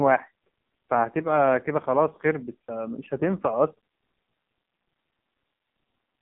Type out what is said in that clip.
واحد فهتبقى كده خلاص خربت مش هتنفع اصلا